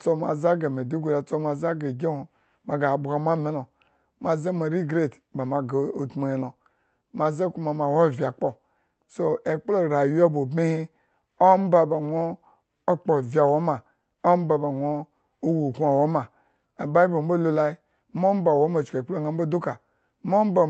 tso mo ze gre maiduri, mo tso moze gre ohon gre yi bga mo ami lo, moze mo regret ba mo gre utmu he lo, moze kuma ma woovye kpo so, ekpla rayuwa ba ubmihi omba ba nwo kpo ovye awo ma, omba ba nwo o wukun awo ma. Bible mbolu lo. laoomba mbo woma chuku ekpla ñaa duka, ma omba